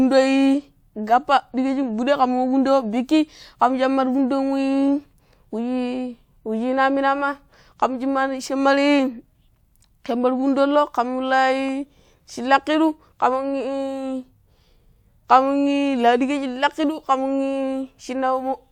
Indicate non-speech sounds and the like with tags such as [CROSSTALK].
fundio gappa diga shi gudai kam nin wa fundo wa bikki kamnin shangar fudon wai waii washina minama [HESITATION] [UNINTELLIGIBLE] kamnin shin lakiɗi kamnin ii ii la digga shin lakkidiu kamnin. Ii shina wanmi